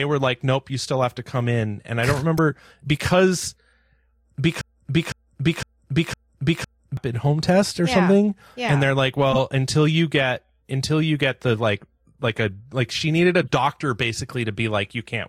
were like, nope, you still have to come in. And I don't remember because, because rapid home test or yeah. something. Yeah. And they're like, well, until you get, until you get the like like a like she needed a doctor basically to be like you can't